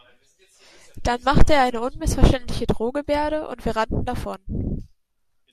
Dann machte er eine unmissverständliche Drohgebärde und wir rannten davon.